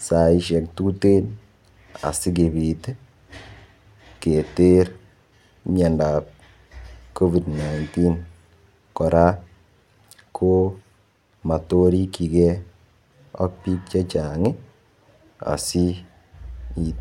saishek tuten asikopit keter miondap COVID-19. Koraa ko motorikigee ak bik chechang asiiter